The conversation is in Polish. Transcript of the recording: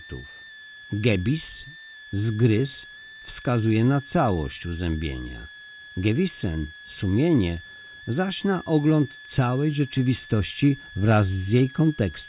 szczytów. Gebis, zgryz, wskazuje na całość uzębienia. Gewissen, sumienie, zaś na ogląd całej rzeczywistości wraz z jej kontekstem,